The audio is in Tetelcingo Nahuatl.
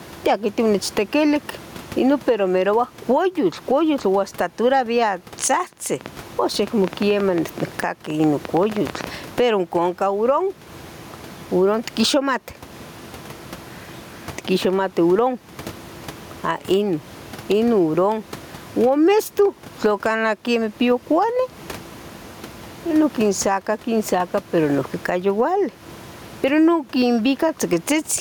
ya quitimichtiquilic, inon pero merouah coyutl, coyutl o hasta toravia tzahtzi, uxan acmo queman itcaqui non coyutl, pero uncancah hurón, hurón itquixmatih, itquixmatih hurón ha inon inon hurón, uan miston tla ocanaquih in piocuani no quinsaca quinsaca pero noiqui cah youaleh, pero no quinbica tzocoztitzih,